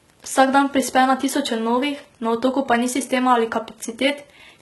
Vsak dan prispe na tisoče novih, na otoku pa ni sistema ali kapacitet,